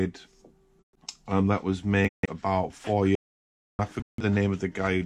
um, that was made about four years I forgot the name of the guy who